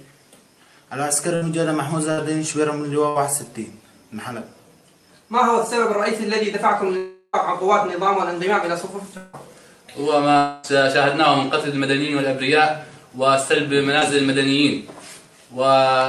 العسكري مجاهد محمود زهر الدين شبيرة من اللواء 61 من حلب ما هو السبب الرئيسي الذي دفعكم عن قوات النظام والانضمام إلى صفوف الثورة؟ هو ما شاهدناه من قتل المدنيين والأبرياء وسلب منازل المدنيين